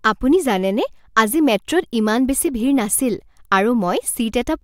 আপুনি জানেনে আজি মেট্ৰ'ত ইমান বেছি ভিৰ নাছিল আৰু মই ছীট এটা